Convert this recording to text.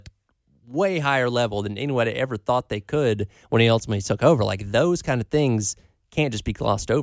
way higher level than anyone ever thought they could when he ultimately took over. Like those kind of things can't just be glossed over